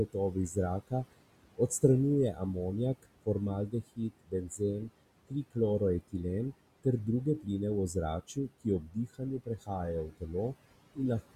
cvetovi iz zraka odstranjuje amonijak, formaldehid, benzen, trikloroetilen ter druge pline v ozračju, ki ob dihanju prehajajo v telo in lahko